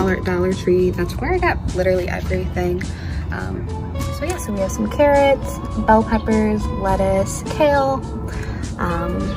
Dollar Tree. That's where I got literally everything. Um, so yeah, so we have some carrots, bell peppers, lettuce, kale, um,